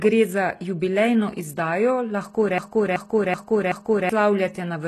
gre za jubilejno izdajo, lahko poslavljate na